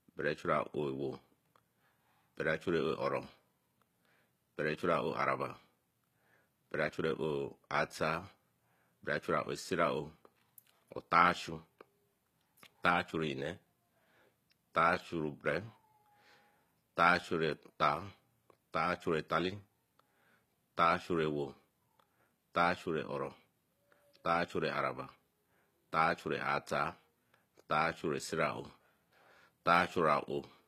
bra chu aowe ewo, bra chu aowe oro, bra chhu aowe arabe bar chu aowe atar, bra chu aowe sirao otachu, otchu nne, otachu bra, otachu otar, otachu otale, otachu ewo, otachu oro, otachu araba, otachu artar, otachu siraou, otachu aowe